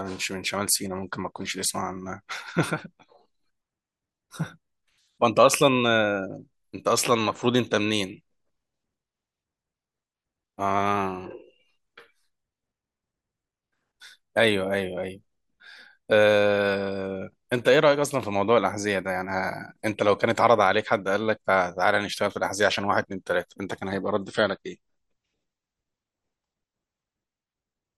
مش من شمال سيناء ممكن ما تكونش تسمع عنها وانت اصلا انت اصلا المفروض انت منين اه ايوه ايوه ايوه أه... انت ايه رأيك اصلا في موضوع الأحذية ده يعني ه- انت لو كان اتعرض عليك حد قال لك تع- تعالى نشتغل في الأحذية عشان واحد اتنين تلاتة انت كان هيبقى رد فعلك ايه؟